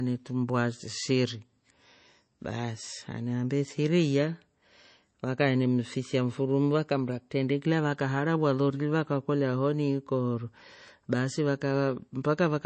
kantrumbua siri baasi anaambe siri iya. wakanemfisia mfuru umu vakamra kitrende kilya vakaharauwa loli vakakolya oh ni ikooru. baasi vakava mpaka